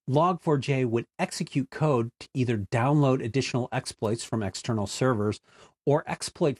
Log4j would execute code to either download additional exploits from external servers or exploit